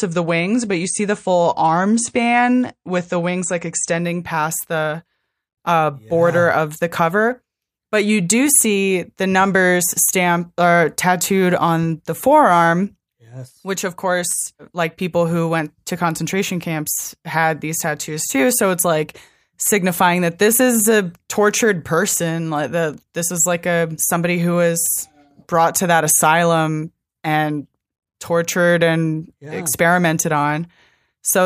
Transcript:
of the wings, but you see the full arm span with the wings like extending past the uh, yeah. border of the cover. But you do see the numbers stamped or uh, tattooed on the forearm Yes. Which, of course, like people who went to concentration camps had these tattoos too. So it's like signifying that this is a tortured person, like the this is like a somebody who was brought to that asylum and tortured and yeah. experimented on. So